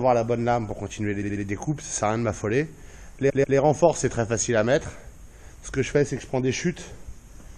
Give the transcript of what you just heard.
d'avoir la bonne lame pour continuer les découpes, ça sert à rien de m'affoler. Les renforts, c'est très facile à mettre. Ce que je fais, c'est que je prends des chutes,